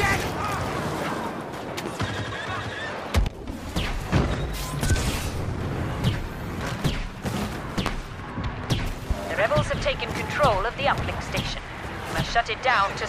rebels have taken control of the uplink station. You must shut it down to